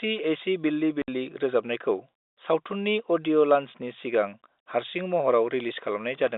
ऐसी बिल्ली बिल्ली रोजाबनायखौ सावथुननि अडिय' लॉन्चनि सिगां हारसिं महराव रिलीज खालामनाय